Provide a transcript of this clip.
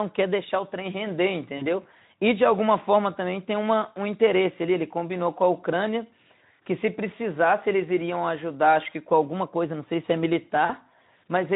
quer deixar o trem render, entendeu? E de alguma forma também tem uma, um interesse ali. Ele combinou com a Ucrânia que se precisasse eles iriam ajudar, acho que com alguma coisa, não sei se é militar, mas